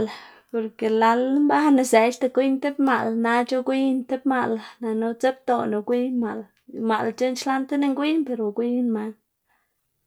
porke lal mbaꞌnná zëxda gwiyná tib maꞌl nac̲h̲a ugwiyná tib maꞌl, nana udzebdoꞌna ugwiyná maꞌl maꞌl c̲h̲eꞌn xlaꞌndtaná ngwiyná per ugwiyná man.